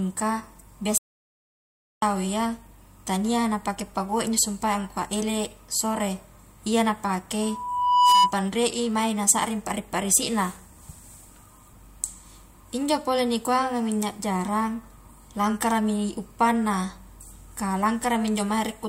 mingka biasana tau iya tania napake pakua injo sumpae a ngkua ele sore, ia napakei sampang rie mai nasaring parri-parrisina, injo pole nikuanga minyak jarang, langakrami uppanna kah langkarami injo mae rie